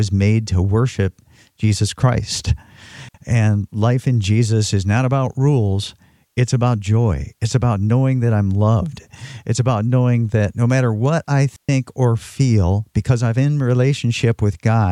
was made to worship Jesus Christ. And life in Jesus is not about rules. It's about joy. It's about knowing that I'm loved. It's about knowing that no matter what I think or feel, because I'm in relationship with God,